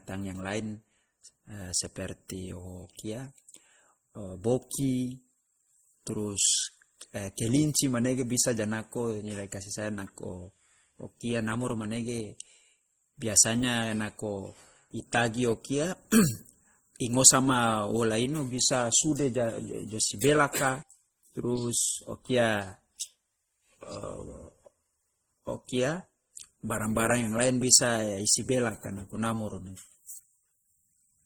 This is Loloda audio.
binatang yang lain, seperti o kia o boki, trus kelinci manege bisa ja nako nilai kasih sayang nako o kia namoro manege biasanya nako i tagi o kia, ingosa ma wola ino bisa sude ja jo sibelaka trus o kia o kia barang barang yang lain bisa i sibelaka, namoro.